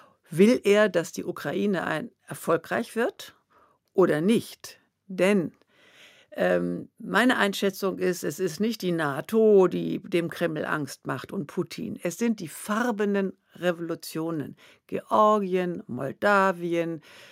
Will er, dass die Ukraine ein, erfolgreich wird oder nicht? Denn ähm, meine Einschätzung ist, es ist nicht die NATO, die dem Kreml Angst macht und Putin. Es sind die farbenen Revolutionen. Georgien, Moldawien,